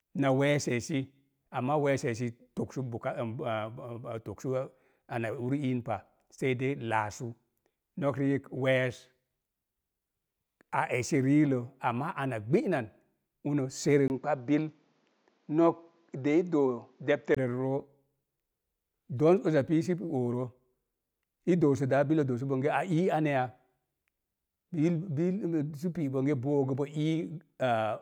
Na we̱e̱sa esi, amma we̱e̱sa esi togsu buka am togsu ana ur iin pa sei dei laasu. No̱k riik we̱e̱s a esi riilə, amma ana gbi'nan uno serumkpa bil. No̱k de i doo debtererə roo, do̱o̱nz oza pii sə ooro, i doosa daa a billəz doosu bonge a ii aneya? Yii bil ulo sə pii bonge boogə bo ii